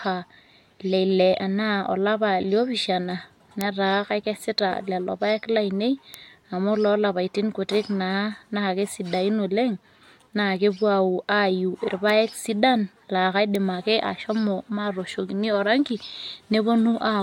leille anaa olapa liopishana netaa kakesita lelo paek lainei amu loolapaitin kutik naa naakesidain oleng' naakepuo aiyu irpaek sidan laakaidim ake ashomo maatoshokini orangi nepuonu